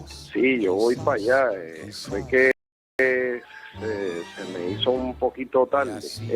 sí, yo voy para allá. Eh, fue que eh, se me hizo un poquito tarde